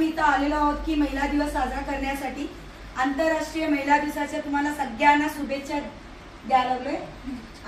इथं आलेलो आहोत की महिला दिवस साजरा करण्यासाठी आंतरराष्ट्रीय महिला दिवसाच्या तुम्हाला सगळ्यांना शुभेच्छा द्यायला लागलोय